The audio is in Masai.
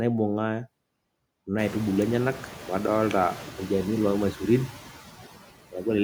naibung'a kuna aitubulu enyanak, amu adolta olchani lormaisurin, neeku